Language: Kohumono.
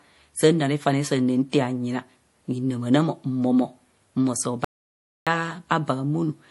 sanna refane sanna nte hanyina bhinna manamo mmomo mmoso babha ja ba amono